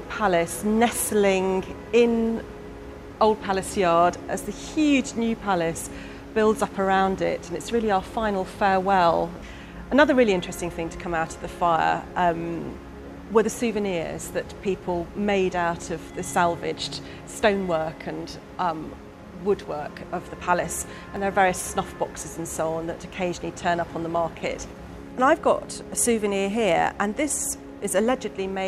palace nestling in Old Palace Yard as the huge new palace builds up around it and it's really our final farewell. Another really interesting thing to come out of the fire um, were the souvenirs that people made out of the salvaged stonework and um, woodwork of the palace and there are various snuff boxes and so on that occasionally turn up on the market. And I've got a souvenir here and this is allegedly made